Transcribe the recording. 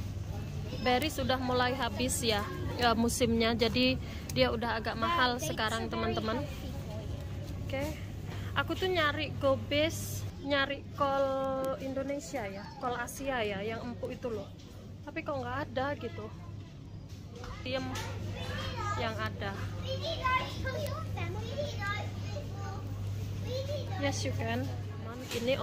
Berry sudah mulai habis ya, ya, musimnya, jadi dia udah agak mahal sekarang teman-teman. Oke, okay. aku tuh nyari gobes, nyari kol Indonesia ya, kol Asia ya, yang empuk itu loh. Tapi kok nggak ada gitu. Diem yang ada. Yes, you can ini